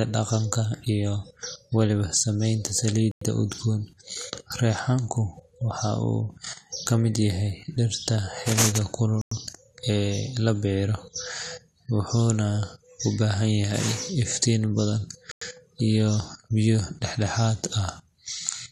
dhaqanka, iyo waliba samaynta saliidaha udgoon. Reexanku waxa uu ka mid yahay dhirta xilliga kulul ee la beerto, wuxuuna u baahan yahay iftiin badan iyo biyo dhexdhexaad ah